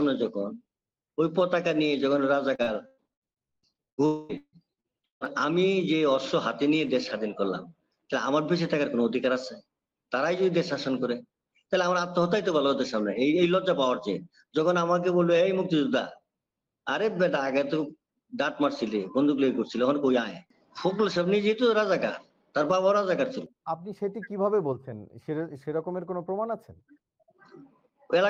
সামনে যখন ওই পতাকা নিয়ে যখন রাজাকার তখন আমি যে অস্ত্র হাতে নিয়ে দেশ স্বাধীন করলাম তাহলে আমার বেঁচে থাকার কোনো অধিকার আছে তারাই যদি দেশ শাসন করে তাহলে আমার আত্মহত্যাই তো ভালো ওদের সামনে এই এই লজ্জা পাওয়ার চেয়ে যখন আমাকে বলবে এই মুক্তিযোদ্ধা আরে বেটা আগে তো দাঁত মারছিলে বন্দুক লেগে করছিল এখন কই আয় ফখরুল সামনে যেহেতু রাজাকার তার বাবা রাজাকার ছিল আপনি সেটি কিভাবে বলছেন সেরকমের কোনো প্রমাণ আছে